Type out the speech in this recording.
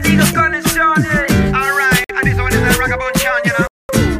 Eagles, gone and shot it. Alright, I just wanna say Ragabuchan, you